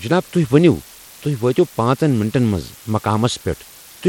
جناب، تۄہہ ووٚنوٕ تہۍ وٲتو پانٛژن منٛٹن منٛز مقامس پٮ۪ٹھ۔ تُہۍ